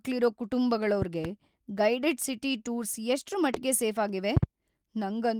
ಮಕ್ಳಿರೋ ಕುಟುಂಬಗಳೋರ್ಗೆ guided city tours ಎಷ್ಟ್ರಮಟ್ಗೆ ಸೇಫಾಗಿವೆ? ನಂಗಂತೂ